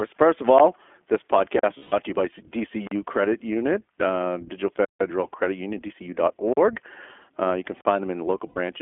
First of all, this podcast is brought to you by DCU Credit Unit, uh, Digital Federal Credit Union, DCU.org. Uh, you can find them in the local branches,